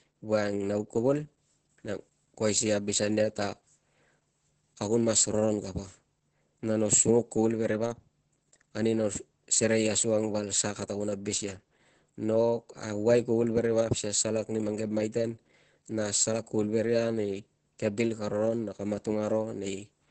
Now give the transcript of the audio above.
Voiangnau kuvul na kun abis ta ka kou mas rorou kapa na no sunguk kuvul veri vap ani no serei asukang val sa kata kun abis ai no auai kuvul veri vap si asalak ani mang, ke maitea na asalak kuvul ve ria ani bil ka roron